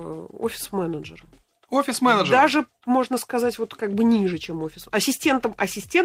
офис-менеджером. Офис-менеджер. Даже, можно сказать, вот как бы ниже, чем офис. Ассистентом ассистента